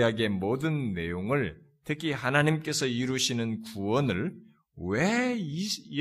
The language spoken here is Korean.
구약의 모든 내용을 특히 하나님께서 이루시는 구원을 왜